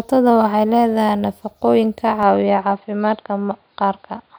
Karootada waxay leedahay nafaqooyin ka caawiya caafimaadka maqaarka.